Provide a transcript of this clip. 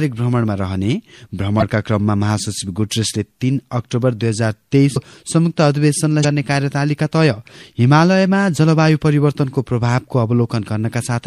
भ्रमणमा रहने भ्रमणका क्रममा महासचिव गुट्रेसले तिन अक्टोबर दुई हजार तेइसमा संयुक्त अधिवेशनलाई गर्ने कार्यतालिका तय हिमालयमा जलवायु परिवर्तनको प्रभावको अवलोकन गर्नका साथै